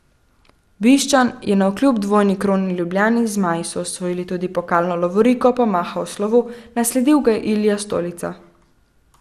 Bišćan je navkljub dvojni kroni Ljubljani, zmaji so osvojili tudi pokalno lovoriko, pomahal v slovo, nasledil ga je Ilija Stolica.